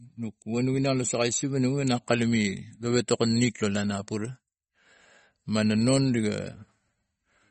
nok wan wina sakai siva na kalume gewek toksun nik la lanapura mana nom rigi